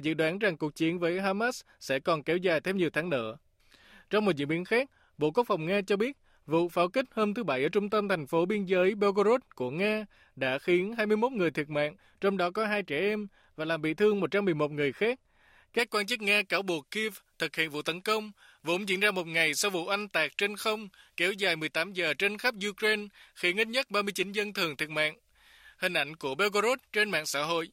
dự đoán rằng cuộc chiến với Hamas sẽ còn kéo dài thêm nhiều tháng nữa. Trong một diễn biến khác, Bộ Quốc phòng Nga cho biết Vụ pháo kích hôm thứ Bảy ở trung tâm thành phố biên giới Belgorod của Nga đã khiến 21 người thiệt mạng, trong đó có hai trẻ em và làm bị thương 111 người khác. Các quan chức Nga cáo buộc Kiev thực hiện vụ tấn công, vốn diễn ra một ngày sau vụ anh tạc trên không kéo dài 18 giờ trên khắp Ukraine, khiến ít nhất 39 dân thường thiệt mạng. Hình ảnh của Belgorod trên mạng xã hội